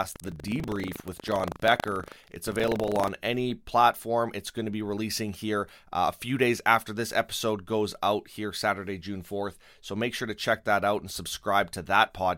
The Debrief with John Becker. It's available on any platform. It's going to be releasing here uh, a few days after this episode goes out here Saturday, June 4th. So make sure to check that out and subscribe to that